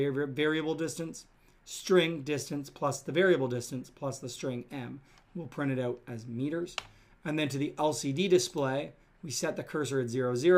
variable distance string distance plus the variable distance plus the string m. We'll print it out as meters. And then to the LCD display, we set the cursor at 0,